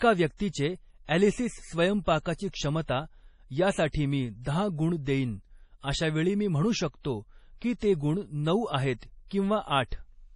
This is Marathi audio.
एका व्यक्तीचे ॲलिसिस स्वयंपाकाची क्षमता यासाठी मी दहा गुण देईन अशावेळी मी म्हणू शकतो की ते गुण नऊ आहेत किंवा आठ.